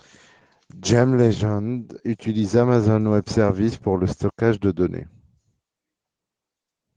JamLegend utilise Amazon Web Services pour le stockage de données.